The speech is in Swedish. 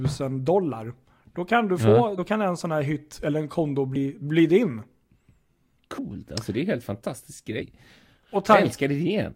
000 dollar. Då kan du få, ja. då kan en sån här hytt eller en kondo bli, bli din. Coolt, alltså det är en helt fantastisk grej. Och jag älskar det igen.